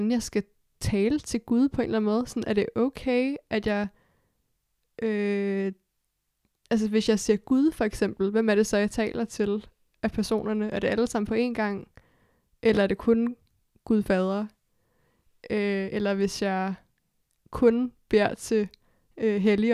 jeg skal tale til Gud på en eller anden måde. Sådan, er det okay, at jeg... Øh, altså, hvis jeg siger Gud, for eksempel, hvem er det så, jeg taler til af personerne? Er det alle sammen på én gang? Eller er det kun Gud fader? Øh, eller hvis jeg kun beder til øh,